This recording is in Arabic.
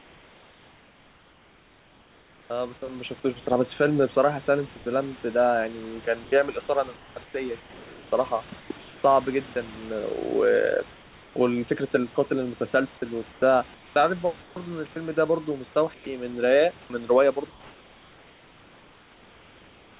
اه بس انا ما شفتوش بصراحه بس فيلم بصراحه سايلنس اوف ذا لامب ده يعني كان بيعمل اثاره نفسيه كده كان بصراحه صعب جدا و... والفكرة القاتل المتسلسل وبتاع انت عارف برضه ان الفيلم ده برضه مستوحي من رواية من رواية برضه